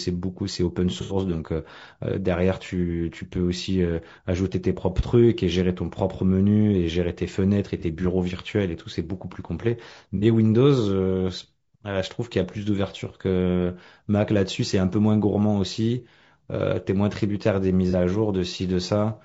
c'est beaucoup c'est open source donc euh, euh, derrière tu, tu peux aussi euh, ajouter tes propres trucs et gérer ton propre menu et gérer tes fenêtres et tes bureaux virtuels et tout c'est beaucoup plus complet. Mais Windows euh, c- euh, je trouve qu'il y a plus d'ouverture que Mac là-dessus c'est un peu moins gourmand aussi. Euh, t'es moins tributaire des mises à jour de ci de ça.